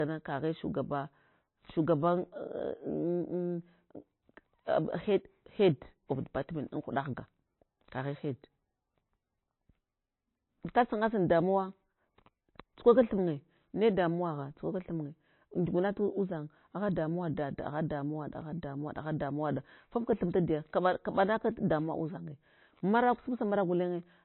ghgana kaghe shugaba, shugaban head head of department anhuɗa ghga, kaghe head, fita sangasal damuwa tsukwaka thinye, ne damuwagha, tsukwaka thinye, ngi gwanata udzan agha damuwaɗ dada agha damuwaɗ agha damuwaɗ agha damuwaɗa fafka thumun tadiya kaɓa kaɓanaka damuwa udzanye maraku supsa maraku gulenye